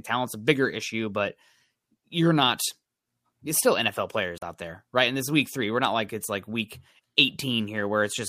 talent's a bigger issue, but you're not, it's still NFL players out there, right? And this week three, we're not like it's like week 18 here where it's just